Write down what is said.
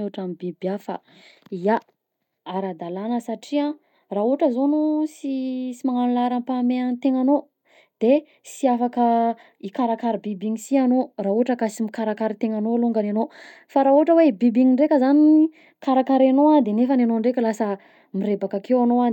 mihoatra ny biby hafa, ya ara-dalana satria, raha ohatra zao anao sy magnano laharam-pahamehana tegnanao de sy afaka hikarakara biby igny si anao raha ohatra ka sy mikarakara tegnanao longany anao fa raha ohatra hoe i biby igny ndraika zany karakaraina de nefany anao ndraika lasa mirebaka akeo anao